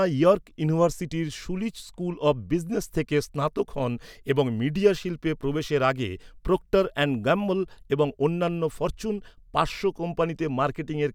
York ইউনিভার্সিটির Schulich School of Business থেকে স্নাতক হন এবং মিডিয়া শিল্পে প্রবেশের আগে প্রক্টর অ্যান্ড গ্যাম্বল এবং অন্যান্য ফরচুন পাঁচশো কোম্পানিতে মার্কেটিংয়ে